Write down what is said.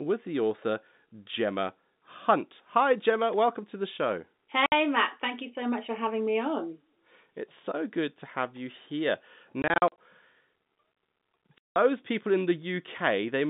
with the author, Gemma Hunt. Hi, Gemma. Welcome to the show. Hey, Matt. Thank you so much for having me on. It's so good to have you here. Now, for those people in the UK, they